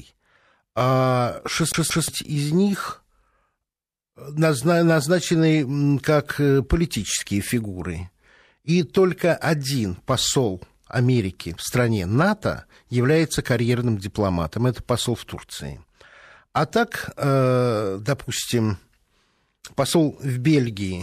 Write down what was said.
16 а из них э, назначены как э, политические фигуры. И только один посол Америки в стране НАТО является карьерным дипломатом. Это посол в Турции. А так, э, допустим, посол в Бельгии,